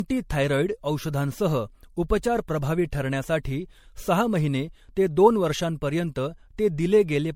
antithyroid औषधांसह उपचार प्रभावी ठरण्यासाठी सहा महिने ते दोन वर्षांपर्यंत ते दिले गेले